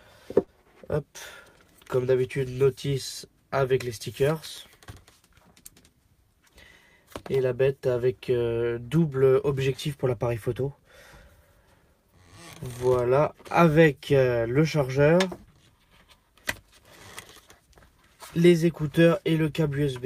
Hop, comme d'habitude, notice avec les stickers. Et la bête avec euh, double objectif pour l'appareil photo. Voilà, avec euh, le chargeur, les écouteurs et le câble USB.